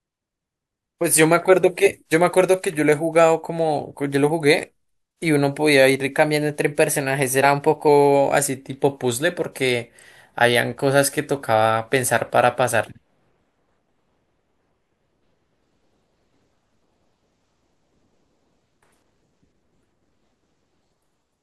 Pues yo me acuerdo que, yo me acuerdo que yo lo he jugado como, yo lo jugué y uno podía ir cambiando entre personajes. Era un poco así tipo puzzle porque habían cosas que tocaba pensar para pasar.